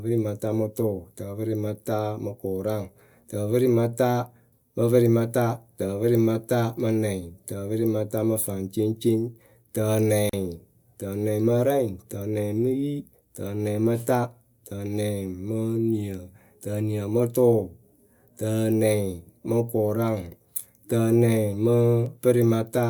tǝpɨrɩmatamɨtʊʊ tǝpɨrɩmatamɨkʊraŋ. tǝpɨrɩmatamɨpɨrɩmata, tǝpɨrɩmatamɨnɛŋ, tǝpɨrɩmatamɨfaŋceŋceŋ, tǝnɛŋ. tǝnɛŋmɨrɛŋ, tǝnɛŋmɨyi, tǝnɛŋmɨta, tǝnɛŋmɨniǝ, tǝniǝmɨtʊʊ. tǝnɛŋmɨkʊraŋ, tǝnɛŋmɨpɨrɩmata,